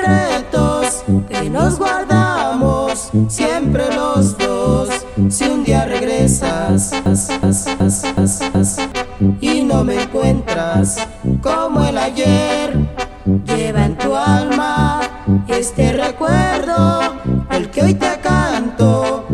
secretos que nos guardamos siempre los dos. Si un día regresas, y no me encuentras como el ayer.